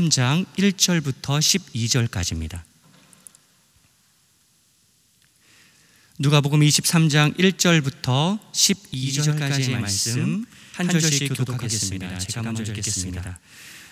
23장 1절부터 12절까지입니다. 누가복음 23장 1절부터 12절까지의 말씀 한 절씩 교독하겠습니다. 제가 먼저 읽겠습니다.